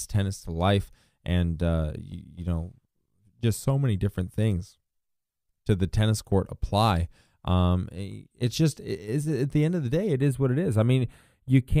tennis to life, and uh, you, you know, just so many different things to the tennis court apply. Um, eh, it's just is at the end of the day, it is what it is. I mean, you can't